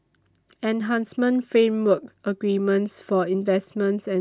enhancement framework agreements for investments and